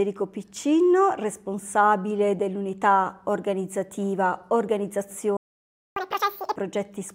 Federico Piccinno, responsabile dell'unità organizzativa, organizzazione, processi e progetti